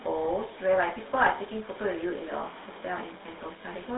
post where like people are taking photo with you in a hotel in Sentosa